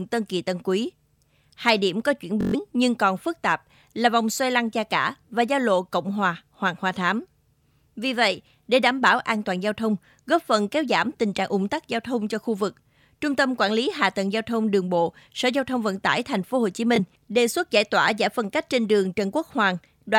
Tân Kỳ Tân Quý. Hai điểm có chuyển biến nhưng còn phức tạp là vòng xoay lăng cha cả và giao lộ Cộng Hòa Hoàng Hoa Thám. Vì vậy, để đảm bảo an toàn giao thông, góp phần kéo giảm tình trạng ủng tắc giao thông cho khu vực, Trung tâm quản lý hạ tầng giao thông đường bộ, Sở Giao thông Vận tải Thành phố Hồ Chí Minh đề xuất giải tỏa giải phân cách trên đường Trần Quốc Hoàng, đoạn